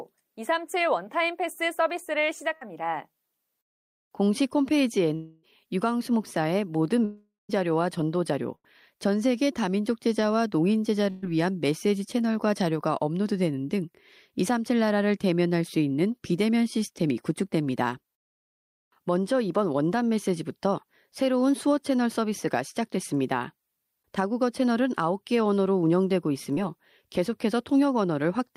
237 원타임 패스 서비스를 시작합니다. 공식 홈페이지에는 유광수 목사의 모든 자료와 전도 자료, 전 세계 다민족 제자와 농인 제자를 위한 메시지 채널과 자료가 업로드되는 등237 나라를 대면할 수 있는 비대면 시스템이 구축됩니다. 먼저 이번 원단 메시지부터 새로운 수어 채널 서비스가 시작됐습니다. 다국어 채널은 9개 언어로 운영되고 있으며 계속해서 통역 언어를 확대해